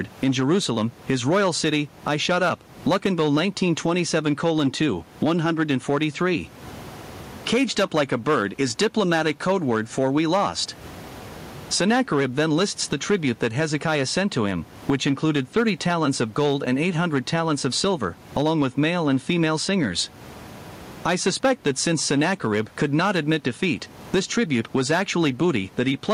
in Jerusalem, his royal city, I shut up. Luckenbill 1927 2, 143. Caged up like a bird is diplomatic code word for we lost. Sennacherib then lists the tribute that Hezekiah sent to him, which included 30 talents of gold and 800 talents of silver, along with male and female singers. I suspect that since Sennacherib could not admit defeat, this tribute was actually booty that he